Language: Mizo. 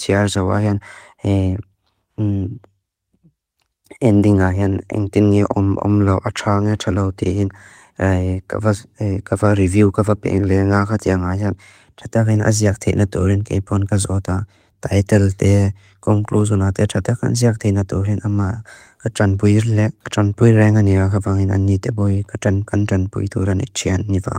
txeara zába hian, endi nga hian, eng tíngi omlau atxánga txaláu tíhin, ka fa review, ka fa penglau, nga xatia nga hian, txatáxan a ziak té na tórin képan ka záta. Taital té, kónklózó na té, txatáxan a ziak té na tórin ama ka txan bwír lé, ka txan bwír lé nga ní a xafangin a ní te bwí, ka txan ka txan bwí tóra ní txea ní